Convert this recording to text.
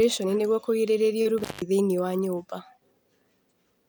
iniciurĩconi nĩguo kũgirĩrĩria ũrugarĩ thĩinĩ wa nyũmba.